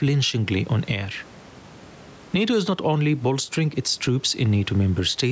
unflinchingly on air. NATO is not only bolstering its troops in NATO member states